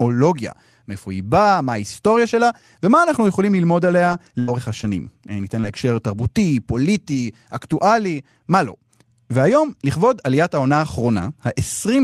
מאיפה היא באה, מה ההיסטוריה שלה, ומה אנחנו יכולים ללמוד עליה לאורך השנים. אה, ניתן לה הקשר תרבותי, פוליטי, אקטואלי, מה לא. והיום, לכבוד עליית העונה האחרונה, ה-20